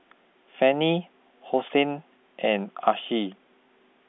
Fannie Hosea and Alcee